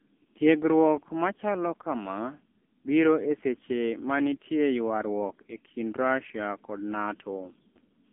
Tiegruok machalo kama biro e seche ma nitie ywaruok e kind Russia kod Nato